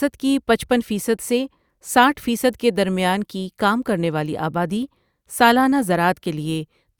کی پچپن فیصد سے ساٹھ فیصد کے درمیان کی کام کرنے والی آبادی سالانہ زراعت کے لیے